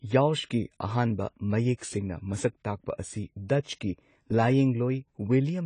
ꯌꯥꯎꯁꯀꯤ ꯑꯍꯥꯟꯕ ꯃꯌꯦꯛ ꯁꯦꯡꯅ ꯃꯁꯛ ꯇꯥꯛꯄ ꯑꯁꯤ ꯗꯠꯆꯀꯤ ꯂꯥꯌꯦꯡꯂꯣꯏ ꯋꯤꯜꯂꯦꯝ